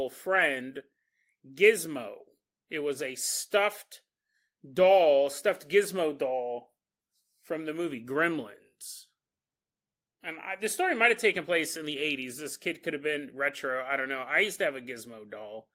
friend, Gizmo it was a stuffed doll, stuffed gizmo doll from the movie Gremlins. And I, the story might have taken place in the 80s. This kid could have been retro. I don't know. I used to have a gizmo doll